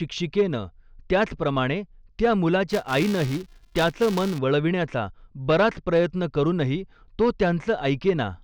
शिक्षिकेनं, त्याचप्रमाणे त्या मुलाच्या आईनंही त्याचं मन वळविण्याचा बराच प्रयत्न करूनही, तो त्यांच ऐकेना.